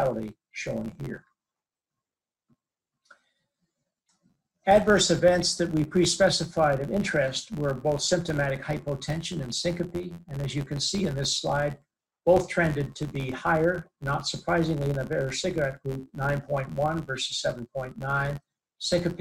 mortality shown here. Adverse events that we pre-specified of interest were both symptomatic hypotension and syncope. And as you can see in this slide, both trended to be higher, not surprisingly in the vericiguat group, 9.1 versus 7.9, syncope